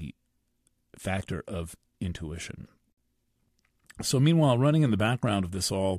factor of intuition. So, meanwhile, running in the background of this all